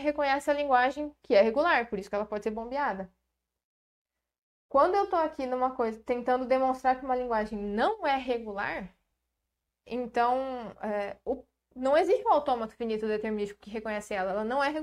reconhece a linguagem que é regular, por isso que ela pode ser bombeada. Quando eu estou aqui numa coisa tentando demonstrar que uma linguagem não é regular, então, é, o, não existe um autômato finito determinístico que reconhece ela, ela não é